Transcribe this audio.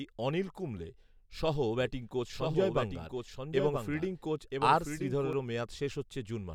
অনিল কুম্বলে, সহ batting coach Sanjay Bangar এবং fielding coach R শ্রীধরেরও মেয়াদ শেষ হচ্ছে জুন